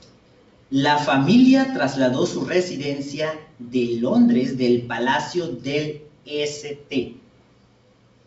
La familia trasladó su residencia de Londres del Palacio del St.